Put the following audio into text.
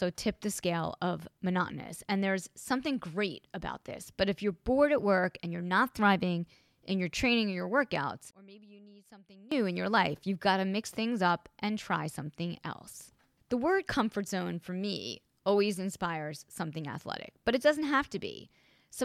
tip the scale of monotonous. And there's something great about this. But if you're bored at work and you're not thriving in your training or your workouts, or maybe you need something new in your life, you've got to mix things up and try something else. The word comfort zone for me always inspires something athletic, but it doesn't have to be. Some